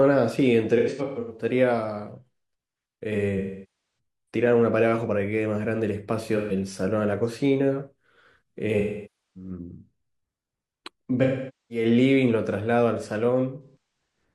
nada, sí, entre eso me gustaría em, tirar una pared abajo para que quede más grande el espacio del salón a la cocina. Eh, ver el living lo traslado al salón